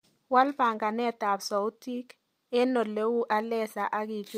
Waal panganetab sautik eng oleu alesa